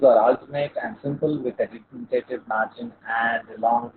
are alternate and simple, with a dentated margin and a long